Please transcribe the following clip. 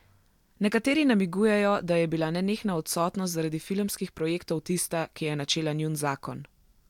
Nekateri namigujejo, da je bila nenehna odsotnost zaradi filmskih projektov tista, ki je načela njun zakon.